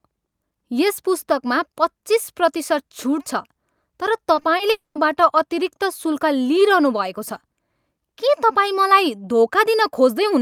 यस पुस्तकमा पच्चिस प्रतिशत छुट छ तर तपाईँले मबाट अतिरिक्त शुल्क लिइरहनुभएको छ। के तपाईँ मलाई धोका दिन खोज्दै